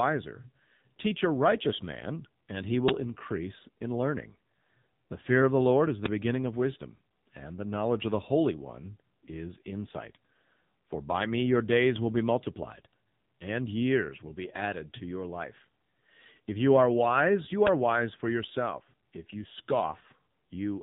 wiser. Teach a righteous man, and he will increase in learning. The fear of the Lord is the beginning of wisdom, and the knowledge of the Holy One is insight. For by me your days will be multiplied, and years will be added to your life. If you are wise, you are wise for yourself. If you scoff, you